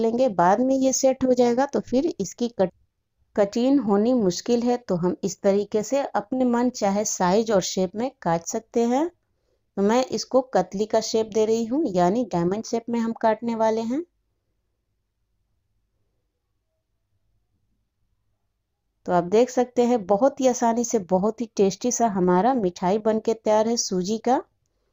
लेंगे बाद में ये सेट हो जाएगा तो फिर इसकी कट कठिन होनी मुश्किल है तो हम इस तरीके से अपने मन चाहे साइज और शेप में काट सकते हैं तो मैं इसको कतली का शेप दे रही हूँ यानी डायमंड शेप में हम काटने वाले हैं तो आप देख सकते हैं बहुत ही आसानी से बहुत ही टेस्टी सा हमारा मिठाई बनके तैयार है सूजी का